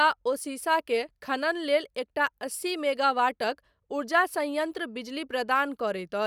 ओ सीसा के खनन लेल एकटा अस्सी मेगावाटक ऊर्जा संयन्त्र बिजली प्रदान करैत